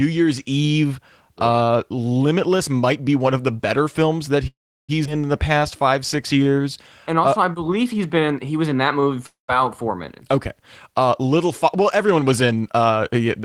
New Year's Eve. Uh, Limitless might be one of the better films that he's in in the past five six years. And also, uh, I believe he's been he was in that movie for about four minutes. Okay, uh, Little Fo- well, everyone was in. Uh, yeah,